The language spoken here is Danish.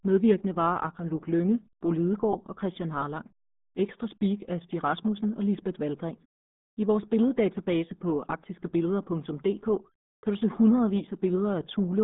Medvirkende var Luk Lønge, Bo Lidegaard og Christian Harlang. Ekstra speak af Stig Rasmussen og Lisbeth Valgren. I vores billeddatabase på arktiskebilleder.dk kan du se hundredvis af billeder af